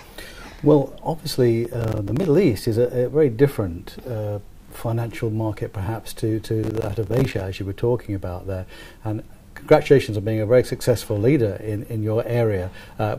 Well, obviously, uh, the Middle East is a, a very different uh, financial market, perhaps, to, to that of Asia, as you were talking about there. And congratulations on being a very successful leader in, in your area uh,